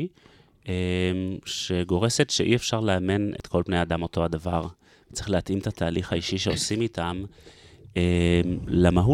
אה, שגורסת שאי אפשר לאמן את כל בני האדם אותו הדבר. צריך להתאים את התהליך האישי שעושים איתם למהות